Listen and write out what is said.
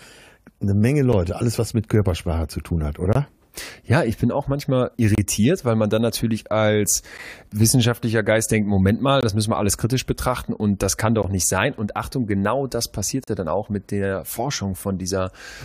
Eine Menge Leute, alles was mit Körpersprache zu tun hat, oder? Ja, ich bin auch manchmal irritiert, weil man dann natürlich als wissenschaftlicher Geist denkt, Moment mal, das müssen wir alles kritisch betrachten und das kann doch nicht sein. Und Achtung, genau das passierte dann auch mit der Forschung von dieser